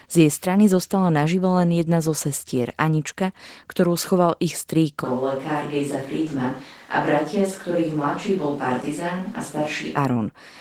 Z jej strany zostala naživo len jedna zo sestier, Anička, ktorú schoval ich strýko, lekár Gejza Friedman a bratia, z ktorých mladší bol partizán a starší Aron.